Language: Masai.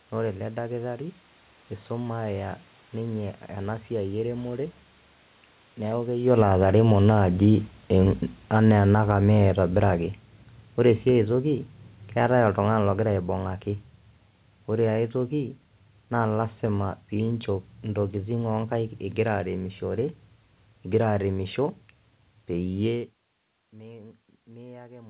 naa ore ele dakitari isumaya ninye ena siai eremore neeku keyiolo ataremo naaji enaa ena kamia aitobiraki. Ore sii ai toki, keetai oltung'ani logira aibung'aki. Ore ai toki naa lazima piinjop ntokitin oo nkaek ing'ira aremishore, ing'ira aremisho peyie mii miya ake